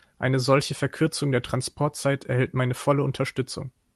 eine solche Verkürzung der Transportzeit erhält meine volle Unterstützung.